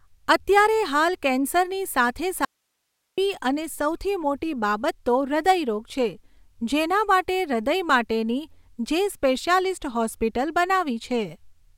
અત્યારે હાલ કૅન્સરની સાથે અને સૌથી મોટી બાબત તો હૃદયરોગ છે, જેના માટે હૃદય માટેની જે સ્પેશિયાલિસ્ટ હૉસ્પિટલ બનાવી છે.